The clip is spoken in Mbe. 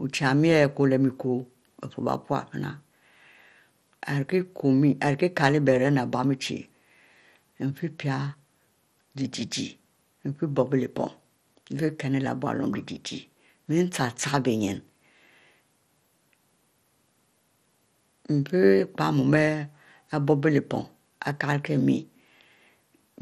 wuchie mie ari kule mie ku bie furro bie pute fiema, ari kie kule beren abie mie chie mie fieh pie gieh-gieh mie fieh bobo lep-pom mie fiekennu leh beyum, gieh-gieh mie fie chie benyin nfie ekpie mu abiubob leh pom akule mie,